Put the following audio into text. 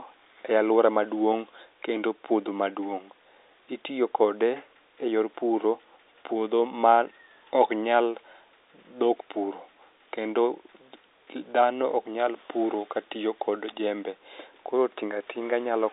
e alwora maduong' kendo puodho maduong' .Itiyo kode e yor puro puodho maok nyal dhok puro kendo dhano oknyal puro katiyo kod jembe koro tingatinga nyalo